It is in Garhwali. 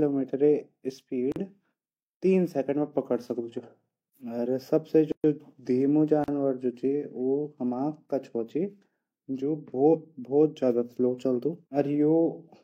किलोमीटर स्पीड 3 सेकंड मा पकड सकदू। अर सबसे धीमू जानवर च उ कछुआ च उ बहुत ज्यादा स्लो चलद यू